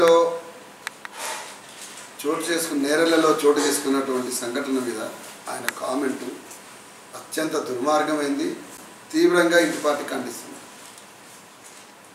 చోటు చేసుకున్న నేరలలో చోటు చేసుకున్నటువంటి సంఘటన మీద ఆయన కామెంటు అత్యంత దుర్మార్గమైంది తీవ్రంగా ఇంటి పార్టీ ఖండిస్తుంది